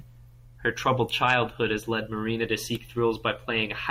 Her troubled childhood has led Marina to seek thrills by playing